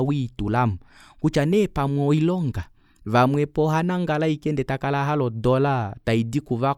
wiitulamo kutya nee pamwe oilonga vamwepo ohanangala ashike ndee takala ahala odora taidi kuvakwao